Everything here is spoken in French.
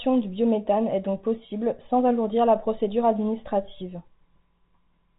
du biométhane est donc possible sans alourdir la procédure administrative.